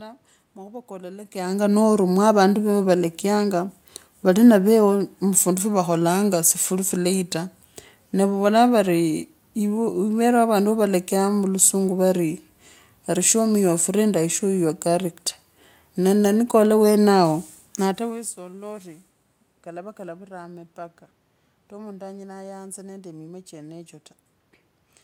makhuva koolalakayenga ari mwa vandu vewaw valakayonga valina veeuwo mufundu fwa vakholanga si fuleni ta nee vavolaa varii yiivereo ya vandu vasungaa mukusungu “show me your friend and i show you your character” ne nee nikoola uwenao naa ata wasi soo lola ori kalava kavima mpaka ata mundu anyala yayenza ne mirua chenecho ta